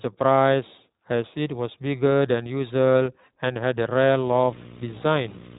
A price as IT was bigger than usual and had A rare loft design